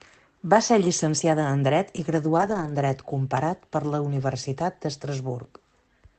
Va ser llicenciada en Dret i graduada en Dret Comparat per la Universitat d'Estrasburg.